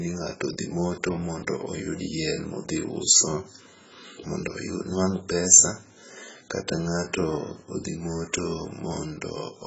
ni ng'ato dhi moto mondo oyud yien modhi uso, mondo onwang' pesa kata ng'ato odhi moto mondo